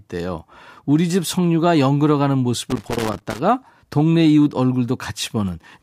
있대요. 우리 집송류가 연그러가는 모습을 보러 왔다가 동네 이웃 얼굴도 같이 보는